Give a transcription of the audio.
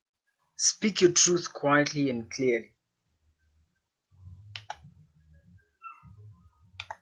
Speak your truth quietly and clearly